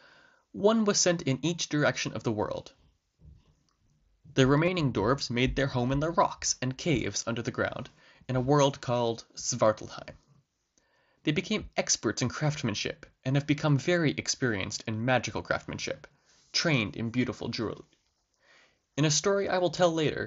One was sent in each direction of the world. The remaining dwarfs made their home in the rocks and caves under the ground, in a world called Svartalfheim. They became experts in craftsmanship and have become very experienced in magical craftsmanship, trained in beautiful jewelry. In a story I will tell later,